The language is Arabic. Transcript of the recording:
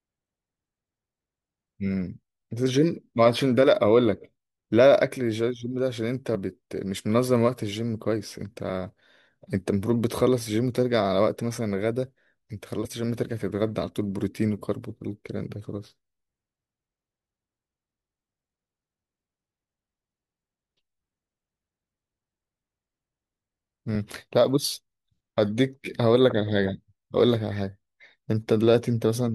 امم بس الجيم ما عشان ده لا اقول لك لا لا اكل الج- الجيم ده عشان انت بت... مش منظم وقت الجيم كويس انت انت المفروض بتخلص الجيم وترجع على وقت مثلا غدا انت خلصت الجيم ترجع تتغدى على طول بروتين وكارب وكل الكلام ده خلاص امم لا بص هديك هقول لك على حاجه هقول لك على حاجه انت دلوقتي انت